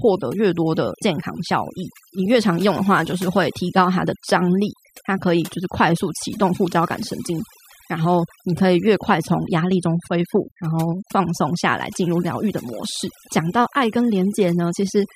获得越多的健康效益。你越常用的话，就是会提高它的张力，它可以就是快速启动副交感神经，然后你可以越快从压力中恢复，然后放松下来，进入疗愈的模式。讲到爱跟连接呢，其实。